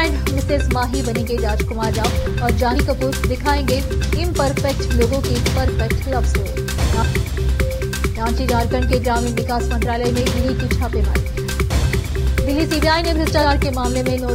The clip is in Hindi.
एंड मिसेस माही बनेंगे राजकुमार राव और जानवी कपूर दिखाएंगे इम परफेक्ट लोगों की perfect love story Ranchi Jharkhand के ग्रामीण विकास मंत्रालय में दिल्ली की छापेमारी दिल्ली सीबीआई ने भ्रष्टाचार के मामले में नौ